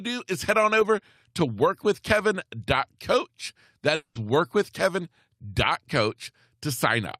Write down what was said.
do is head on over to workwithkevin.coach. That workwithkevin.coach to sign